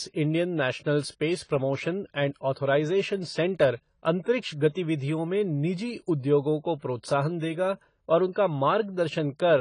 Indian national space promotion and authorisation centre अंतरिक्ष गतिविधियों में निजी उद्योगों को प्रोत्साहन देगा और उनका मार्गदर्शन कर